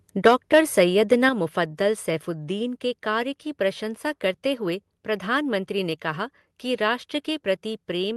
doctor Syedna Mufaddal Saifuddin के कार्य की प्रशंसा करते हुए प्रधानमंत्री ने कहा कि राष्ट्र के प्रति प्रेम